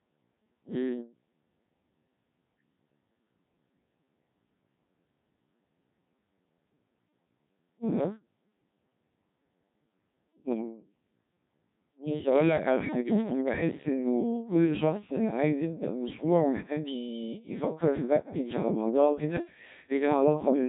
امم اها فاهمك بص هقول لك على حاجه انا بحس انه كل شخص عايز يبدا مشروع محتاج ي- يفكر في باكج على بعضها كده ليها علاقه